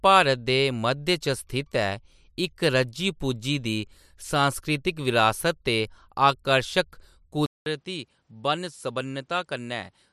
भारत दे मध्य च स्थित ऐ, इक रज्जी-पुज्जी दी सांस्कृतिक बरासत ते आकर्शक कुदरती बन्न-सबन्नता कन्नै